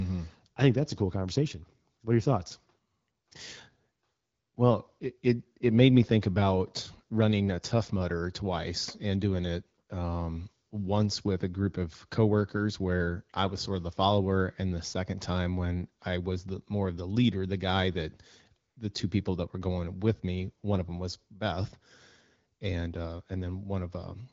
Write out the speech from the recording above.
Mm-hmm I think that's a cool conversation. What are your thoughts? Well, it, it, it made me think about running a Tough Mudder twice and doing it um, once with a group of coworkers where I was sort of the follower, and the second time when I was the more of the leader, the guy that the two people that were going with me, one of them was Beth, and uh, and then one of um,